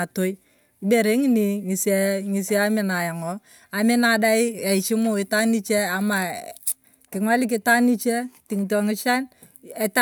arimatoi ibere ngini ng'esi eee amina ayong'o. amina dai eishimu itaan niche ama aa king'olik itaan aiche eting'ito ng'ichan